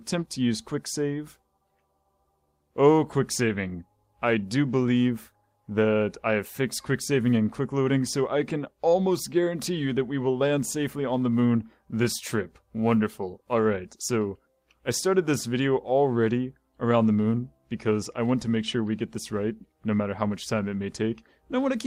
attempt to use quick save. Oh, quick saving. I do believe that I have fixed quick saving and quick loading so I can almost guarantee you that we will land safely on the moon this trip. Wonderful. Alright, so I started this video already around the moon because I want to make sure we get this right, no matter how much time it may take, and I want to